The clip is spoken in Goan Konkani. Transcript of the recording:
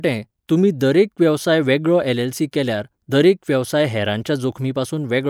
तुमी दरेक वेवसाय वेगळो एलएलसी केल्यार, दरेक वेवसाय हेरांच्या जोखमी पसून वेगळो